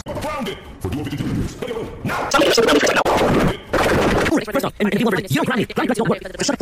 Grounded. For doing videos. Video room. Now. Somebody must have grounded for now. Cool. First off, and, and you love it. You don't ground me. Ground me. Don't work. Shut the fuck